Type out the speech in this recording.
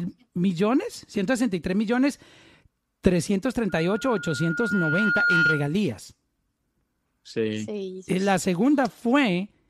millones, 163 millones 338,890 en regalías. Sí. Eh, la segunda fue,